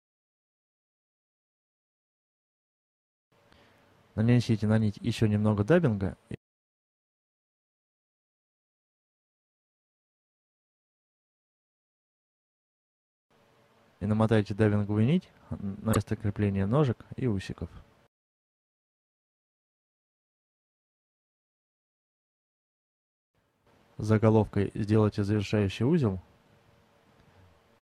Нанесите на нить еще немного дабинга. и намотайте дайвинговую нить на место крепления ножек и усиков. За головкой сделайте завершающий узел